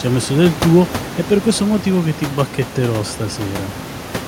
ha messo del tuo, è per questo motivo che ti bacchetterò stasera.